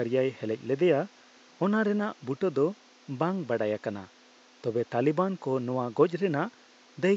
ᱠᱟᱨᱡᱟᱭᱮ ᱦᱮᱞᱮᱡ ᱞᱮᱫᱮᱭᱟ ᱚᱱᱟ ᱨᱮᱱᱟᱜ ᱵᱩᱴᱟᱹ ᱫᱚ ᱵᱟᱝ ᱵᱟᱰᱟᱭ ᱟᱠᱟᱱᱟ, ᱛᱚᱵᱮ ᱛᱟᱞᱤᱵᱟᱱ ᱠᱚ ᱱᱚᱣᱟ ᱜᱚᱡ ᱨᱮᱱᱟᱜ ᱫᱟᱭ